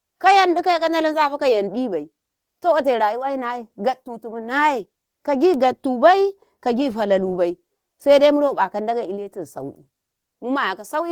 Ka yanɗikaye ka Ndala zafikau yanɗibai to ote rayuwai naye Ngattu tuku naye kagi gattubai kagi falalubai, saidai maroƃaka Ndage iletum sauki mumayaka sauki